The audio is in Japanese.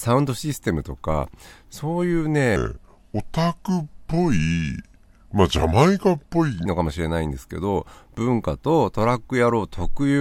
サウンドシステムとかそういうねオタクっぽいまあジャマイカっぽいのかもしれないんですけど文化とトラック野郎特